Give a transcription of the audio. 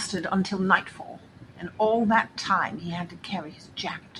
until nightfall, and all that time he had to carry his jacket.